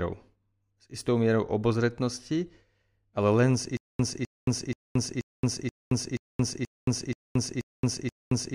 S istou mierou obozretnosti, ale len s istou